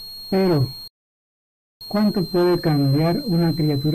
Pero ¿cuánto puede cambiar una criatura